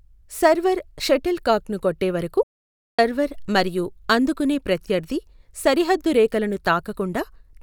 server షటిల్కాక్ను కొట్టే వరకు సర్వర్ మరియు అందుకునే ప్రత్యర్థి సరిహద్దు రేఖలను తాకకుండా